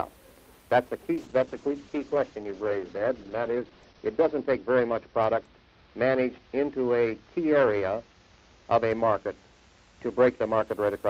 that's a key, that's a key, key question you've raised, Ed, and that is it doesn't take very much product managed into a key area of a market to break the market right across